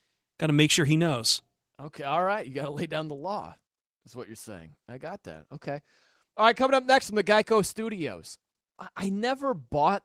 got to make sure he knows. Okay, all right. You got to lay down the law. Is what you're saying. I got that. Okay. All right, coming up next from the Geico Studios. I never bought